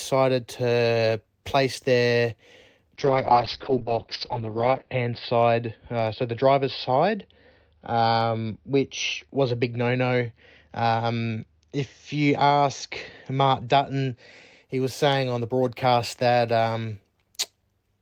decided to place their dry ice cool box on the right hand side, uh, so the driver's side, um, which was a big no no. Um, if you ask Mark Dutton, he was saying on the broadcast that um,